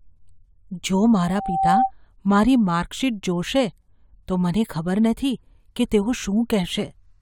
જો મારા પિતા મારી માર્કશીટ જોશે, તો મને ખબર નથી કે તેઓ શું કહેશે.